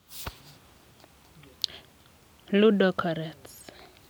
Ludogorets.